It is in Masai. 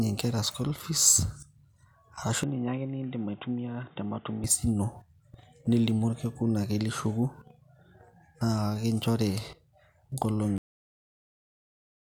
inkera school fees arashu ninye ake nindim ai tumia te matumizi ino nilimu orkekun lishuku naa ekinchori inkolong'i